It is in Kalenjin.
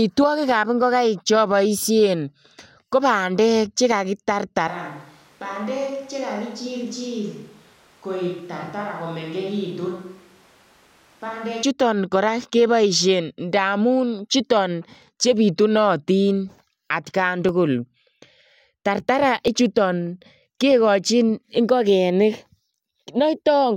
Amitwogik ab ingokaik cheoboishien ko bandek chelakitartaraan. Bandek chekakiichilchil koik tartaraa ko mengekiitun. Bandechuton kora keboishien amun chutok chebitunotin atkan tugul. Tartaraa ichuton kikochin ingogenik, noitoo